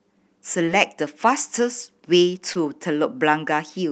select the fastest way to Telok Blangah Hill